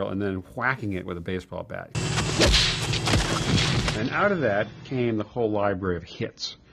and then whacking it with a baseball bat. And out of that came the whole library of hits